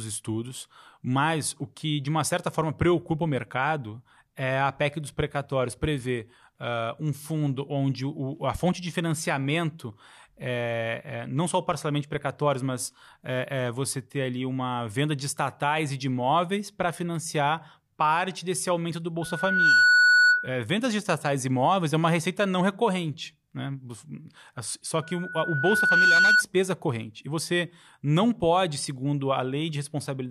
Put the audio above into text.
estudos, mas o que de uma certa forma preocupa o mercado é a PEC dos precatórios prever uh, um fundo onde o, a fonte de financiamento é, é, não só o parcelamento de precatórios, mas é, é você ter ali uma venda de estatais e de imóveis para financiar parte desse aumento do Bolsa Família. É, vendas de estatais e imóveis é uma receita não recorrente. Né? Só que o, o Bolsa Família é uma despesa corrente. E você não pode, segundo a lei de responsabilidade